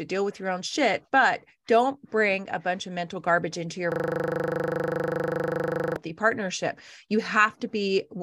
deal with your own shit, but don't bring a bunch of mental garbage into your healthy partnership. You have to be